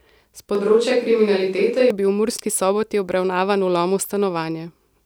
S področja kriminalitete je bil v Murski Soboti obravnavan vlom v stanovanje.